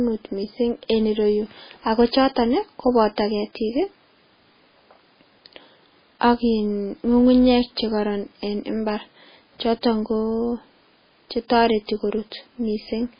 missing' en ireyu ago choton ii koboto ketik ii ak in ng'ung'unyek chekoron en mbar choton koo chetoreti korut missing'.